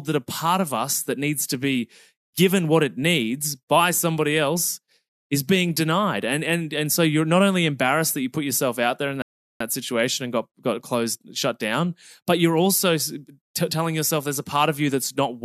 that a part of us that needs to be given what it needs by somebody else is being denied. And and and so you're not only embarrassed that you put yourself out there in that situation and got got closed shut down, but you're also t- telling yourself there's a part of you that's not